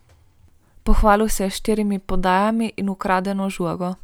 Pohvalil se je še s štirimi podajami in ukradeno žogo.